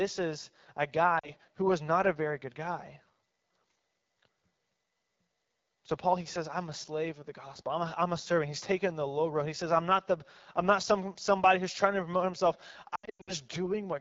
This is a guy who was not a very good guy. So Paul, he says, I'm a slave of the gospel. I'm a, I'm a servant. He's taking the low road. He says, I'm not the, I'm not some somebody who's trying to promote himself. I am just doing what